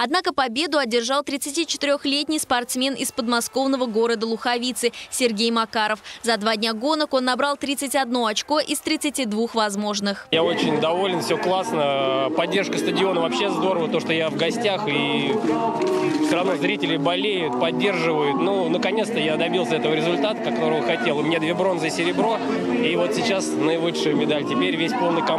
Однако победу одержал 34-летний спортсмен из подмосковного города Луховицы Сергей Макаров. За два дня гонок он набрал 31 очко из 32 возможных. Я очень доволен, все классно. Поддержка стадиона вообще здорово, то, что я в гостях и все равно зрители болеют, поддерживают существует. Ну, наконец-то я добился этого результата, которого хотел. У меня две бронзы и серебро, и вот сейчас наивысшую медаль. Теперь весь полный